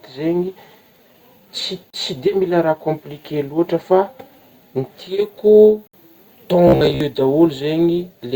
zegny tsy-tsy de mila raha complike lôtra fa ny tiako tônga eo daholo zegny